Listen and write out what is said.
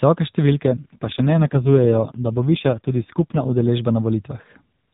Visoke številke pa še ne nakazujejo, da bo višja tudi skupna udeležba na volitvah.